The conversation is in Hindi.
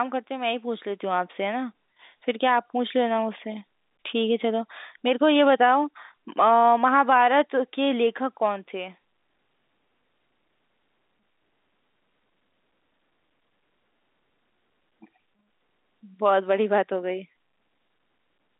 करते हैं मैं ही पूछ लेती हूँ आपसे है ना फिर क्या आप पूछ लेना मुझसे ठीक है चलो मेरे को ये बताओ अ, महाभारत के लेखक कौन थे बहुत बड़ी बात हो गई